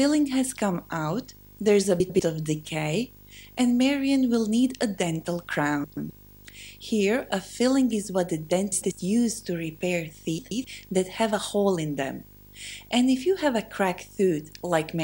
filling has come out, there's a bit of decay, and Marion will need a dental crown. Here, a filling is what the dentist used to repair teeth that have a hole in them. And if you have a cracked tooth, like